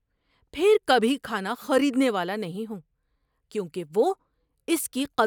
پھر کبھی کھانا خریدنے والا نہیں ہوں کیونکہ وہ اس کی